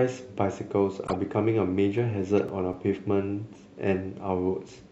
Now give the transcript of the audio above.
bicycles are becoming a major hazard on our pavements and our roads